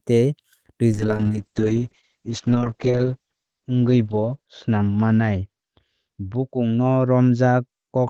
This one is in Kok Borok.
tei twijlangni twi snorkel wngwibo swnamnai. Bukung no romjak kok